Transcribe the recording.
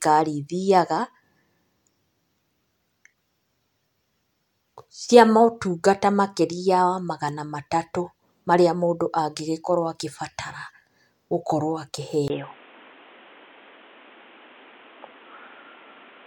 thirikari ithiaga cia motungata makĩria ya magana matatũ marĩa mũndũ angĩgĩkorwo agĩbatara gũkorwo akĩheyo.